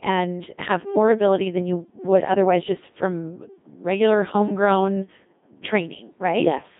and have more ability than you would otherwise just from regular homegrown training, right? Yes.